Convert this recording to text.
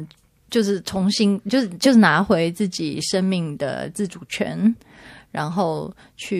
就是重新，就是就是拿回自己生命的自主权，然后